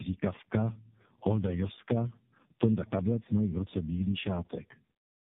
Kavka, Olda Joska, Tonda Kadlec mají v roce bílý šátek.